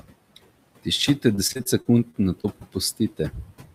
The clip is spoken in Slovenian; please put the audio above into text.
Tiščite deset sekund, nato popustite.